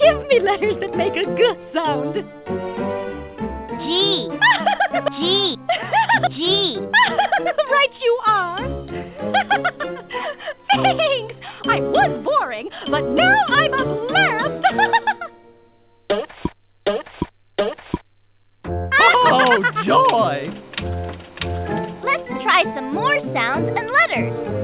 around.